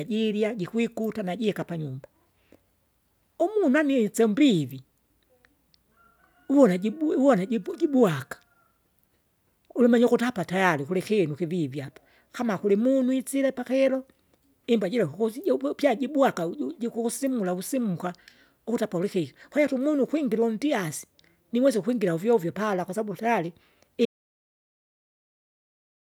jiirya jikwikuta najika panyumba. Umunu anise mbivi uvula jibu uwala jibu- jibwaka, ulimenye ukuti apa tayari kulikinu ikivivi apa, kama kulimunu isile pakilo, imwa jira ukusi jiupupya jibwaka uju jikukusimula vusimka, ukuti apa uliki, kweta umunu ukwingira undyasi, niwese ukwingira ovyoovyo pala kwasabu tayari, imbwa